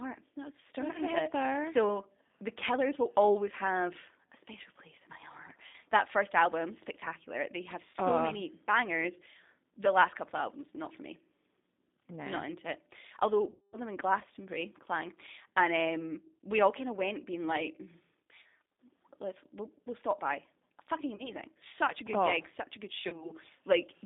That was the start oh, of it. So the Killers will always have a special place in my heart. That first album, spectacular. They have so oh. many bangers. The last couple albums, not for me. Not into it. Although we them in Glastonbury, Clang, and um, we all kind of went being like, let's, we'll, we'll stop by fucking amazing. Such a good oh. gig, such a good show. Like